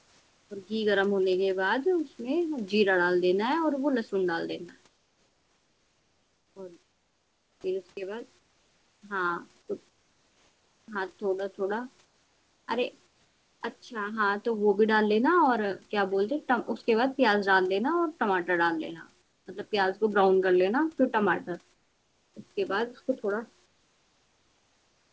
और घी गर्म होने के बाद उसमें जीरा डाल देना है और वो लहसुन डाल देना है और फिर उसके बाद हाँ तो- हाँ थोड़ा थोड़ा अरे अच्छा हाँ तो वो भी डाल लेना और क्या बोलते हैं, टम, उसके बाद प्याज डाल लेना और टमाटर डाल लेना मतलब प्याज को ब्राउन कर लेना फिर टमाटर उसके बाद उसको थोड़ा